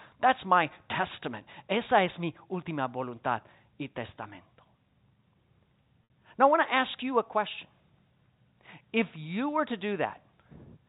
That's my testament. Esa es mi última voluntad y testamento. Now, I want to ask you a question. If you were to do that,